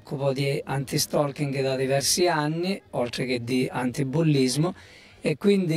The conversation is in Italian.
occupo di anti-stalking da diversi anni, oltre che di antibullismo e quindi